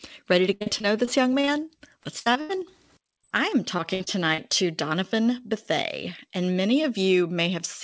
ready to get to know this young man? Let's dive in. I am talking tonight to Donovan Bethay, and many of you may have seen